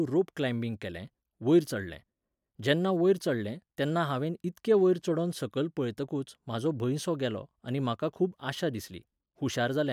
रोप climbing केलें, वयर चडलें. जेन्ना वयर चडलें, तेन्ना हांवेन इतके वयर चडोन सकयल पळयतकूच म्हाजो भंयसो गेलो आनी म्हाका खूब आशा दिसली, हुशार जालें हांव.